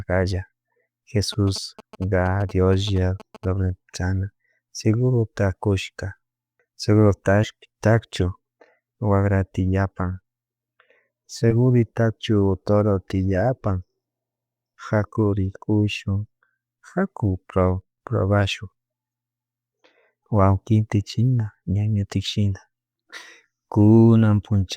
Jesusga Dioslla chay segurota kushka segurutashpish segurotakchu wakra tiapan seguritakchu toro tiyapan jaku rikushun jaku pro probashon guaykintin shina ñañotin shina kunan punchaka